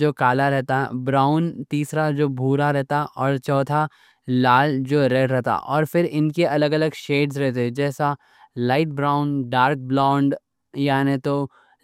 جو کالا رہتا. براؤن تیسرا جو بھورا رہتا، اور چوتھا لال جو ریڈ رہتا. اور پھر ان کے الگ الگ شیڈز رہتے ہیں، جیسا لائٹ براؤن، ڈارک بلونڈ، یعنی تو